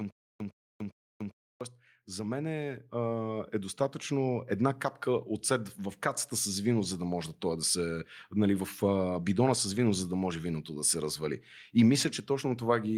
към Тоест, за мен е, а, е достатъчно една капка оцет в кацата с вино, за да може да той да се, нали, в а, бидона с вино, за да може виното да се развали. И мисля, че точно това ги